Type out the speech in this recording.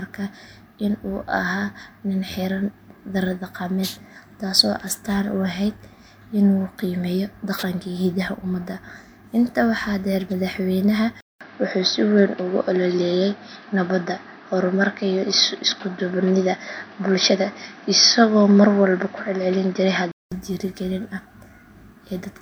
arkaa in uu ahaa nin xiran dhar dhaqameed, taas oo astaan u ahayd inuu qiimeeyo dhaqanka iyo hiddaha ummadda. Intaa waxaa dheer madaxweynahan wuxuu si weyn ugu ololeeyay nabadda, horumarka iyo isku duubnida bulshada isagoo mar walba ku celcelin jiray hadallo dhiirrigelin ah oo dadka